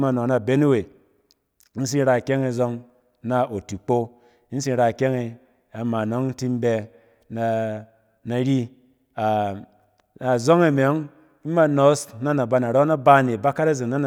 ima nↄ na benue in tsin ra kyɛnge zↄng na otukpo. In tsin ra kyɛng e na ma nↄng in tin bɛ ɛ nari. A azↄng e m yↄng ima nↄↄs na na ban narↄ na bane bakat azeng